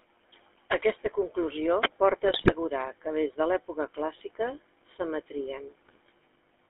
Aquesta conclusió porta a assegurar que des de l'època clàssica s'emetrien.